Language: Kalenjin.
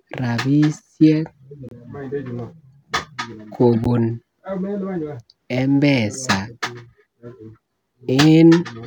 rabisiek kobun m-pesa eng